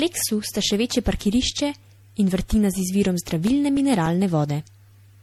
kompleksu sta še večje parkirišče in vrtina z izvirom zdravilne mineralne vode.